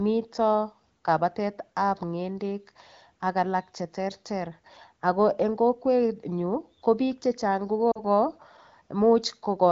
mito kabatetab ng'endek ak alak cheterter ako eng' kokwenyu ko biik chechang' kukomuch kokol